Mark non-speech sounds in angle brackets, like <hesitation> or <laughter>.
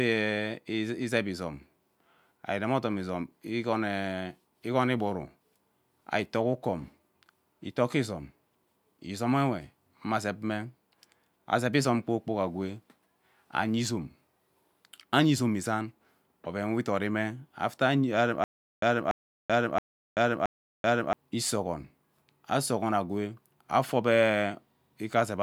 <hesitation> izep izom ari rem odom izoom igon eee igon igburu ari took ukon itoo gee izom izomewe mme azep azep izom kpoor kpok egwee aya izom aya izom izann oven we idori me after aya <hesitation> isee ogon ase ogon agwee efab ee ike